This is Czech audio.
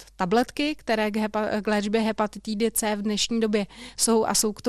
tabletky, které k, hepa- k léčbě hepatitidy C v dnešní době jsou a jsou k